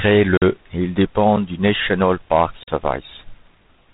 créé le et il dépend du National Park Service.